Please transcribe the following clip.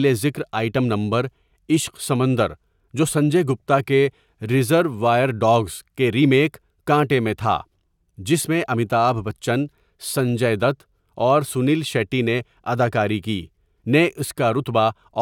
ذکر item number 'عشق سمندر'،جو سنجے گپتا کے 'ریزروائر ڈاگس' کے ریمیک 'کانٹے' میں تھا جس میں امیتابھ بچن، سنجے دت، اور سنیل شیٹی نے اداکاری کی، نےاس کا رتبہ